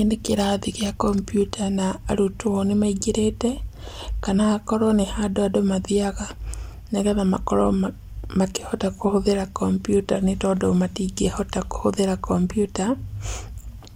nĩ kĩrathi gĩa computer na arutwo nĩ maingĩrĩte kana akorwo nĩ handũ andũ mathiaga nĩgetha makorwo makĩhota kũhũthĩra computer nĩ tondũ matingĩhota kũhũthĩra computer